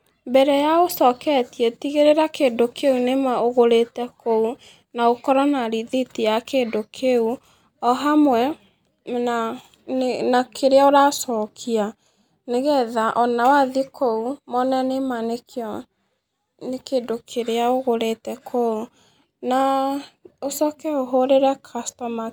Mbere ya ũcoketie tigĩrĩra kĩndũ kĩu nĩma ũgũrĩte kũu na ũkorwo na rĩthiti ya kĩndũ kĩu ohamwe na na kĩrĩa ũracokia nĩgetha ona wathiĩ kũu mone nĩma nĩ kĩndũ kĩrĩa ũgũrĩte kũu na ũcoke ũhũrĩre customer